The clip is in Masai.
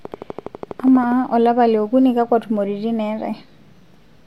ama olapa liokuni kakwa tumoritin eetae